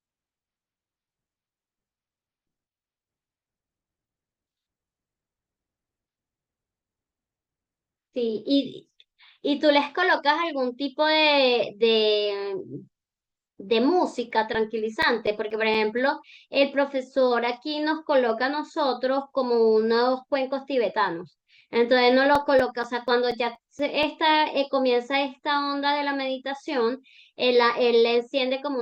Sí, y, y tú les colocas algún tipo de, de, de música tranquilizante, porque por ejemplo, el profesor aquí nos coloca a nosotros como unos cuencos tibetanos. Entonces no lo coloca, o sea, cuando ya se- esta, eh, comienza esta onda de la meditación, él, la- él la enciende como